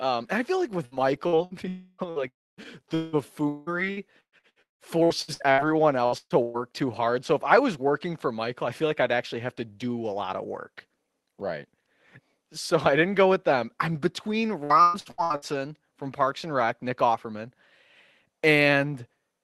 Um, and I feel like with Michael, you know, like the buffoonery forces everyone else to work too hard. So if I was working for Michael, I feel like I'd actually have to do a lot of work. Right. So I didn't go with them. I'm between Ron Swanson from Parks and Rec, Nick Offerman, and